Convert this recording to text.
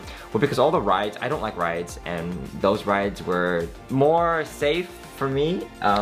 Well, because all the rides, I don't like rides, and those rides were more safe for me. Um,